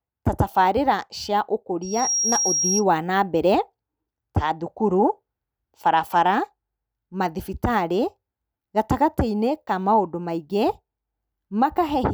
ta tabarĩra cia ũkũria na ũthii wa na mbere ta thukuru, barabara, mathibitarĩ gatagatĩ-inĩ ka maũndũ maingĩ. Makahe